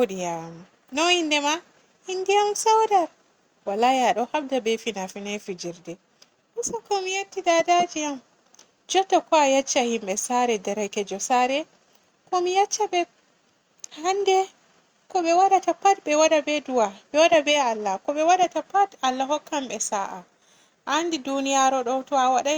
am. Noy innde ma? Innde am sauda. Wallahi a habda be fina finay fijirde. Usoko mi yetti Dadaji am. Jotta ko a yecca himɓe saare, derkejo saare? Ko mi yecca be hannde, ko be waadata pat be waada be du'a bw waada be Allah, ko be waadata pat Allah hokkan be sa'a, a anndi duniyaru ɗo to a waaday